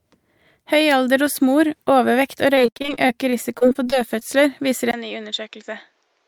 Høy alder hos mor, overvekt og røyking øker risikoen for dødfødsler , viser en ny undersøkelse.